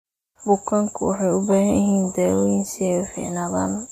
Bukaanku waxay u baahan yihiin daaweyn si ay u fiicnaadaan.